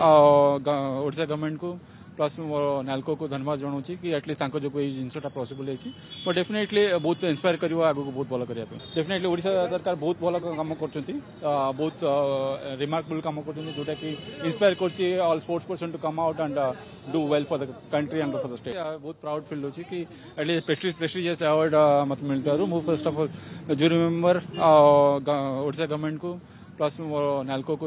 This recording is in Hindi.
ओडिशा गवर्नमेंट को प्लस मो नाल्को को धन्यवाद जनाऊँ कि एटलिस्ट जो ये जिनसा पसबल बट डेफिनेटली बहुत इन्सपायर कर आगे बहुत भल करने डेफिनेटली ओडा सरकार बहुत भल कम कर बहुत रिमार्केबल कम कर जोटा कि इन्सपायर करल sports person to come out and do well for the country and for the state बहुत प्राउड फिल होती कि एटलिस्ट प्रेस्टिज अवार्ड मतलब मिलता मुझ first of all jury member Voda government को प्लस मो नाल्को को